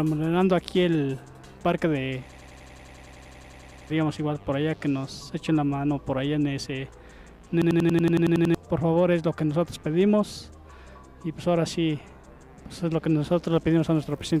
remodelando aquí el parque de, estaríamos igual por allá que nos echen la mano por allá en ese en Por favor, es lo que nosotros pedimos y pues ahora sí, pues, es lo que nosotros le pedimos a nuestro